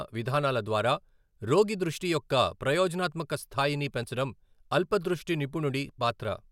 విధానాల ద్వారా రోగి దృష్టి యొక్క ప్రయోజనాత్మక స్థాయిని పెంచడం అల్ప దృష్టి నిపుణుడి పాత్ర.